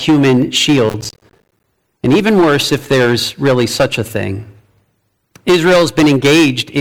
human shields. And even worse, if there's really such a thing. Israel has been engaged